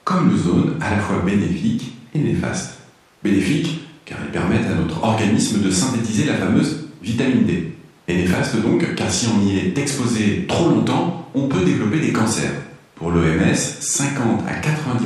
comme l'ozone à la fois bénéfiques et néfastes. Bénéfiques car ils permettent à notre organisme de synthétiser la fameuse vitamine D. Et néfastes donc car si on y est exposé trop longtemps, on peut développer des cancers. Pour l'OMS, 50 à 90%